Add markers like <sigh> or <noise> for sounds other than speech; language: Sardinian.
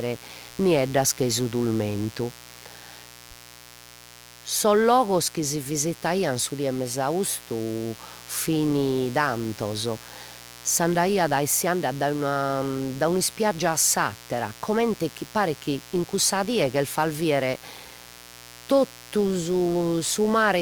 nieddas chei su turmentu. Sos logos chi si visitaian su die 'e mesaustu fin tantos, s'andaiat e si andan dai una dai un'ispiaggia a s'attera, comente chi paret chi in cussa die cherfas bider totu <hesitation> su mare